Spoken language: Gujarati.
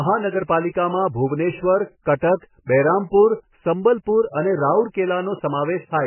મહાનગરપાલિકામાં ભુવનેશ્વર, કટક, બેરહામપુર, સંબલપુર અને રાઉરકેલાનો સમાવેશ થાય